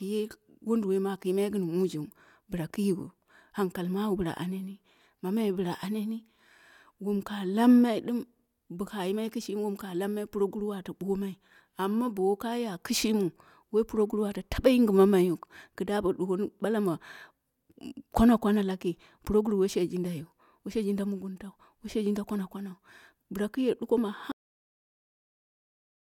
ye wondu woi mi a ku yimmai gin mu jung. bla ku yiwu hankali mawu bla anemi. mamai bla aneni. Wom ka lammai dim boka yimai kishimi wom ka lammai puroguru ate bomai. Amma ba ka ya kishimi woi puroguru woshe jindaiyu. Woshe jinda muguntau, woshe jinda kwana kwanau. Bla ku ye ɗuko ma